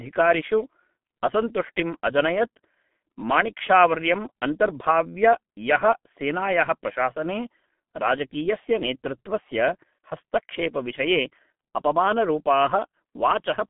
अधिकारिषु असन्तुष्टिम् अजनयत् माणिक्शावर्यम् अन्तर्भाव्य यः सेनायाः प्रशासने राजकीयस्य नेतृत्वस्य हस्तक्षेपविषये अपमानरूपाः वाचः